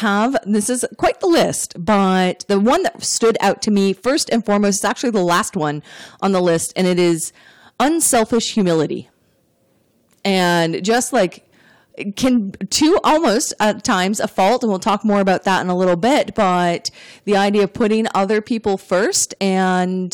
have this is quite the list, but the one that stood out to me first and foremost is actually the last one on the list, and it is unselfish humility. And just like can to almost at times a fault, and we'll talk more about that in a little bit, but the idea of putting other people first and